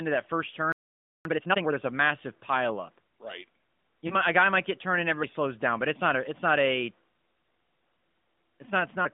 into that first turn, but it's nothing where there's a massive pileup. Right. You might, a guy might get turned and everybody slows down, but it's not a, it's not a, it's not, it's not a